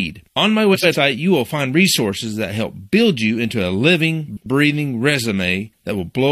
On my website, you will find resources that help build you into a living, breathing resume that will